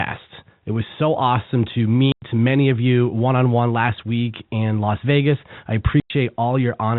It was so awesome to meet many of you one on one last week in Las Vegas. I appreciate all your honest